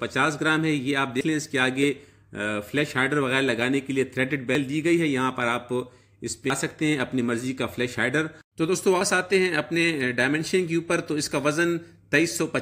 ग्राम है ये आप देख लें इसके आगे फ्लैश हार्डर वगैरह लगाने के लिए थ्रेडेड बैरल दी गई है यहाँ पर आप इस पर सकते हैं अपनी मर्ज़ी का फ्लैश हाइडर तो दोस्तों वापस आते हैं अपने डायमेंशन के ऊपर तो इसका वज़न तेईस सौ